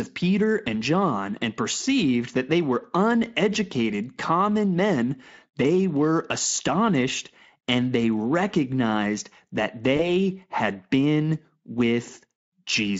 of Peter and John and perceived that they were uneducated, common men, they were astonished and they recognized that they had been with